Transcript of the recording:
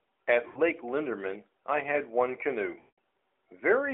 At Lake Linderman I had one canoe, very